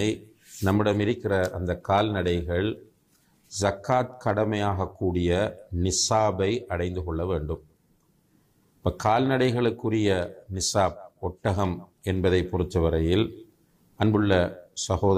நம்மிடம் இருக்கிற அந்த கால்நடைகள் ஜக்காத் கடமையாகக்கூடிய நிசாபை அடைந்து கொள்ள வேண்டும் இப்போ கால்நடைகளுக்குரிய நிசாப் ஒட்டகம் என்பதை பொறுத்தவரையில் அன்புள்ள சகோதர